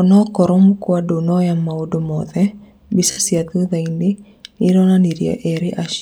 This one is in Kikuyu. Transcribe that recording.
onakorwo mũkwa ndunoya maũndũ mothe, mbica cia thutha-inĩ nĩironanirie erĩ acio